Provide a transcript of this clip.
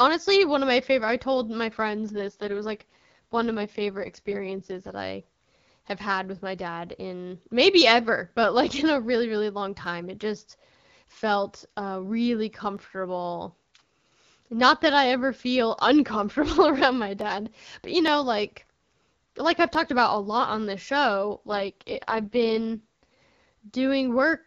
honestly one of my favorite. I told my friends this that it was like one of my favorite experiences that I have had with my dad in maybe ever, but like in a really, really long time. It just felt uh, really comfortable. Not that I ever feel uncomfortable around my dad, but you know, like like I've talked about a lot on this show, like it, I've been doing work